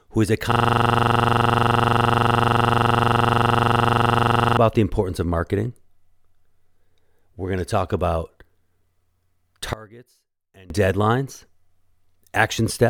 who is a about the importance of marketing. We're going to talk about targets and deadlines, action